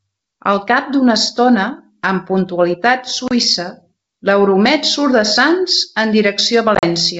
Al cap d'una estona, amb puntualitat suïssa, l'Euromed surt de Sants en direcció a València.